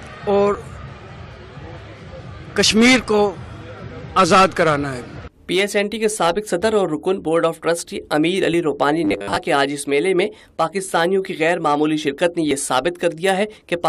اور کشمیر کو آزاد کرانا ہے پی ایس این ٹی کے سابق صدر اور رکن board of trustee Amir Ali Rupani نے کہا کہ آج اس میلے میں پاکستانیوں کی غیر معمولی شرکت نے یہ ثابت کر دیا ہے کہ